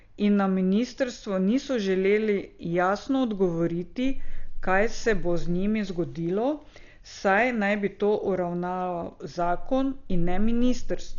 in na ministrstvu niso želeli jasno odgovoriti, kaj se bo z njimi zgodilo, saj naj bi to uravnaval zakon, in ne ministrstvo.